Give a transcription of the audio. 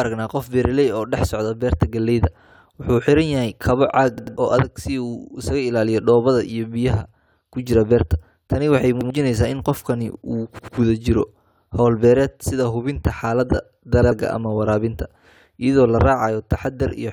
aragnaa qof beeraley ah oo dhex socda beerta galleyda. Waxaa uu xiran yahay kabo caag ah oo adag si uu isaga ilaaliyo dhoobada iyo biyaha ku jira beerta. Tani waxay muujinaysaa in qofkani uu ku guda jiro hawl beereed sida hubinta xaaladda dalagga ama waraabinta, iyadoo la raacayo taxaddar iyo